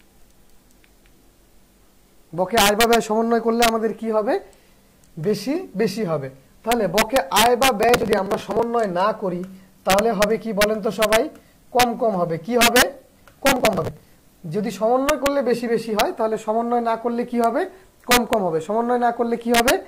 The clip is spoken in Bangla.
বকে আয় বা ব্যয় সমন্বয় করলে আমাদের কি হবে বেশি বেশি হবে তাহলে বকে আয় বা ব্যয় যদি আমরা সমন্বয় না করি তাহলে হবে কি বলেন তো সবাই কম কম হবে কি হবে কম কম হবে যদি সমন্বয় করলে বেশি বেশি হয় তাহলে সমন্বয় না করলে কি হবে কম কম হবে সমন্বয় না করলে কি হবে